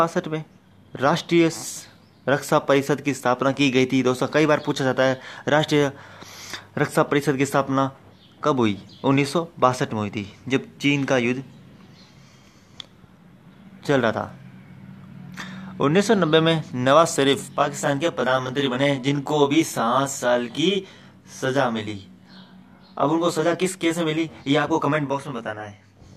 में राष्ट्रीय रक्षा परिषद की स्थापना की गई थी दोस्तों कई बार पूछा जाता है राष्ट्रीय रक्षा परिषद की स्थापना कब हुई उन्नीस में हुई थी जब चीन का युद्ध चल रहा था 1990 में नवाज शरीफ पाकिस्तान के प्रधानमंत्री बने जिनको अभी सात साल की सज़ा मिली अब उनको सज़ा किस केस में मिली ये आपको कमेंट बॉक्स में बताना है